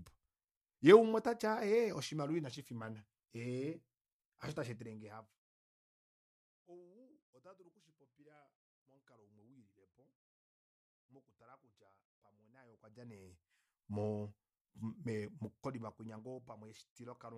yee umwe otati aaye oshimaliwa ina shifimana ee hasho tasheetalenge ehafo ou ota dulu okushipopila momukalo umwe wililepo mokutala kutya pamwe naye okwadja nee moo konima kwinya ngoo pamwe etilokalunga